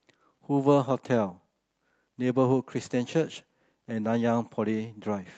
Hoover Hotel Neighbourhood Christian Church and Nanyang Poly Drive